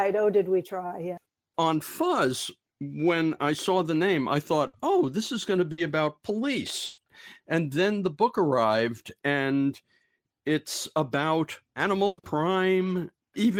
Oh, did we try? Yeah. On Fuzz, when I saw the name, I thought, oh, this is going to be about police. And then the book arrived, and it's about animal crime, even